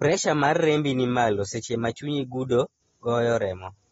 pressure mar rembi ni malo seche ma chunyi gudo, goyo remo